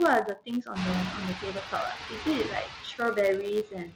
what are the things on the on the table top ah is it like strawberries and